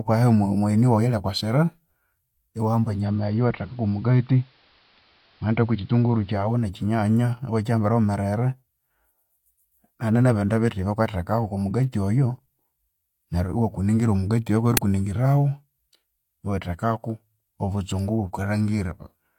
wukayaha omugheni ayalyakwasira, iwahamba enyama eyo iwathekako omugathi, wanginatheka kwe kyithunguru nekyinyanya iwakyighabira haghumerere. Hane nebindi bithi ebyawukatheka oku omugathi oyu neryu omugati oyu wukabya wabirikuningira iwathekaku obotsungu obukalhangire